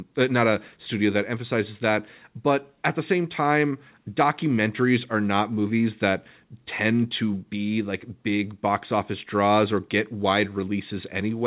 uh, not a studio that emphasizes that but at the same time documentaries are not movies that tend to be like big box office draws or get wide releases anyway